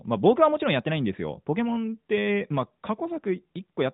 まあ、僕はもちろんやってないんですよポケモンって、まあ、過去作1個やった